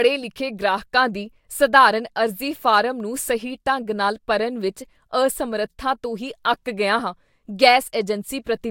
ਪੜ੍ਹੇ ਲਿਖੇ ਗ੍ਰਾਹਕਾਂ ਦੀ ਸਧਾਰਨ ਅਰਜ਼ੀ ਫਾਰਮ ਨੂੰ ਸਹੀ ਢੰਗ ਨਾਲ ਭਰਨ ਵਿੱਚ ਅਸਮਰੱਥਾ ਤੋਂ ਹੀ ਅੱਕ ਗਿਆ ਹਾਂ ਗੈਸ ਏਜੰਸੀ ਪ੍ਰਤੀਨਿਧ